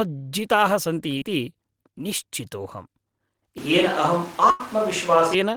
सुसज्जिताः सन्ति इति निश्चितोऽहम्। येन अहम् आत्मविश्वासेन